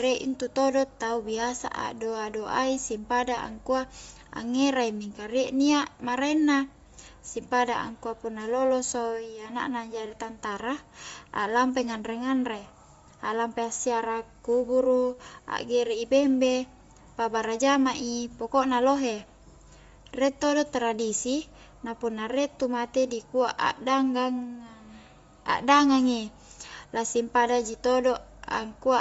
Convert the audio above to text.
riek intu todo tau biasa a'doa-doa i simpada angkua a'ngera i mingka riek nia' maraeng na, simpada angkua punna lolos-loloso i anak na anjari tantara aklampa i nganre-nganre, aklampa i ziarah kuburu akgere i bembe pabara' jama i, pokokna lohe riek todo tradisi na punna riek tu mate di kua a'danggangngang a'dangang i la simpada ji todo angkua